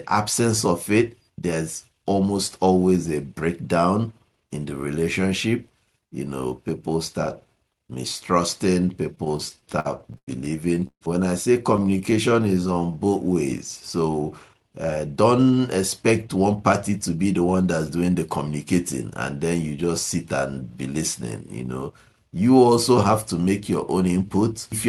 absence of it, there's almost always a breakdown in the relationship, you know, people start mistrusting, people start believing. When I say communication is on both ways, so uh, don't expect one party to be the one that's doing the communicating and then you just sit and be listening, you know. You also have to make your own input. If